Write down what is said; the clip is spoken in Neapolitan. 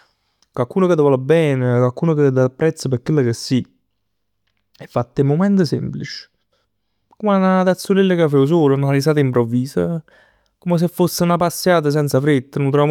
cocchun ca t' vo' ben, cocchun ca t'apprezz p' chell ca si. È fatt 'e mument semplici comm 'na tazzulell 'e cafè 'o sole, 'na risata improvvisa. Come se foss 'na passiat senza frett, nu sol 'o